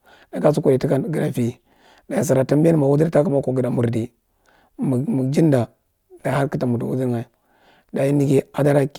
gavi, dachi sira tabiya ma wudri mo ko yata mirdi, maga judda nahan kagata mirdi wudriga daya neghiye adara